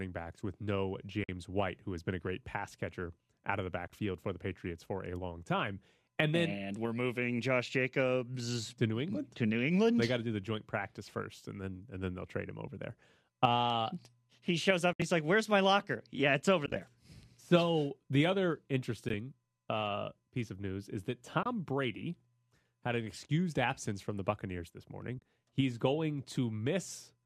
backs with no James White, who has been a great pass catcher out of the backfield for the Patriots for a long time. And then and we're moving Josh Jacobs to New England. To New England, they got to do the joint practice first, and then and then they'll trade him over there. Uh, he shows up he's like, "Where's my locker?" Yeah, it's over there. So the other interesting uh, piece of news is that Tom Brady had an excused absence from the Buccaneers this morning. He's going to miss